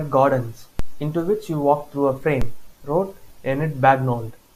gardens into which you walked through a frame," wrote Enid Bagnold.